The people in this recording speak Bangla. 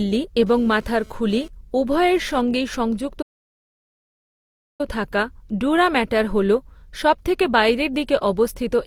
ঝিল্লি এবং মাথার খুলি উভয়ের সঙ্গেই সংযুক্ত থাকা, ডুরা ম্যাটার হলো, সবথেকে বাইরের দিকে অবস্থিত